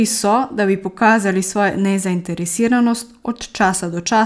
so, da bi pokazali svojo nezainteresiranost, od časa do